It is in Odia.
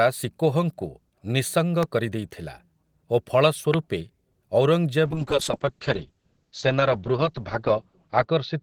ଶିକୋହଙ୍କୁ ନିଃସଙ୍ଗ କରିଦେଇଥିଲା, ଓ ଫଳ ସ୍ୱରୂପେ ଔରଙ୍ଗଜେବଙ୍କ ସପକ୍ଷରେ ସେନାର ବୃହତ ଭାଗ ଆକର୍ଷିତ